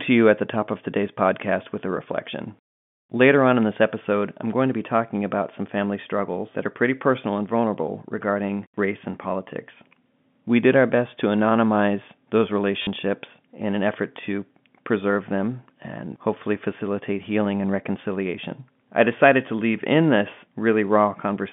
to you at the top of today's podcast with a reflection. Later on in this episode, I'm going to be talking about some family struggles that are pretty personal and vulnerable regarding race and politics. We did our best to anonymize those relationships in an effort to preserve them and hopefully facilitate healing and reconciliation. I decided to leave in this really raw